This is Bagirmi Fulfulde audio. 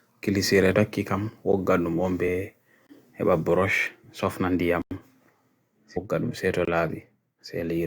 Hol ko njangudo carpet jonta konngol e foti? Ko waawude njangudo carpet jonta konngol, soowdi ɓamtaare e hakki, hoore. Foti to ɓamtaare ɓe njangudo e foti ɓamtaare soowdi